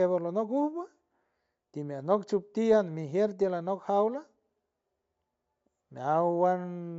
maquiejbalonoc ujva timenoc choptíün mejiür tiül anoc jaula meáwan